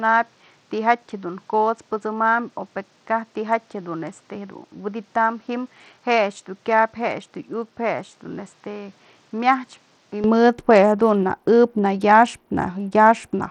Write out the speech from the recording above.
myëxojnabyë tijatyë dun ko'ots pët'sëmam o pë kaj tijatyë este dun wydytam ji'im je'e a'ax dun kyapyë je'e a'ax dun yukpyë je'e a'ax dun este myachpë y mëd jue jedun në ëp nëyaxpë, nëyaxpë na